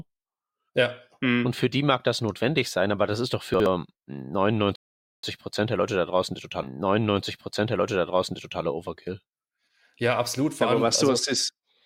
Ja. Mhm. Und für die mag das notwendig sein, aber das ist doch für 99 Prozent der Leute da draußen der totale Overkill. Ja, absolut. Vor allem, aber also was also, sowas ist.